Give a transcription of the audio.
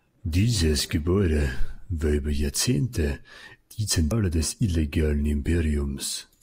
Dieses Gebäude war über Jahrzehnte die Zentrale des illegalen Imperiums.